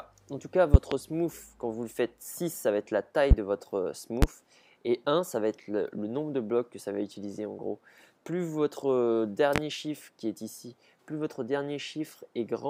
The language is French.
en tout cas, votre smooth, quand vous le faites 6, ça va être la taille de votre euh, smooth. Et 1, ça va être le, nombre de blocs que ça va utiliser en gros. Plus votre euh, dernier chiffre qui est ici, plus votre dernier chiffre est grand,